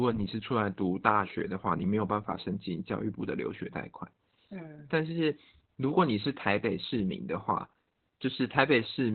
果你是出来读大学的话，你没有办法申请教育部的留学贷款，嗯，但是如果你是台北市民的话。就是台北市